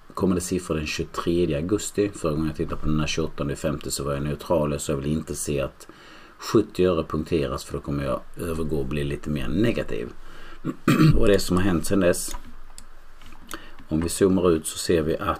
kommande siffror den 23 augusti. Förra gången jag tittade på den här 28 50 så var jag neutral så jag vill inte se att 70 öre punkteras för då kommer jag övergå och bli lite mer negativ. och det som har hänt sedan dess. Om vi zoomar ut så ser vi att